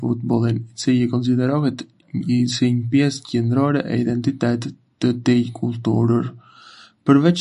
futbollin, i cili konsiderohet si një pjesë qendrore e identitetit të tij kulturor. Përveç